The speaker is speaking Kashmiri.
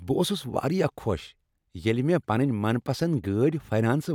بہٕ اوسُس واریاہ خوش ییلِہ مےٚ پنٕنۍ من پسند گٲڑۍ فاینانسہٕ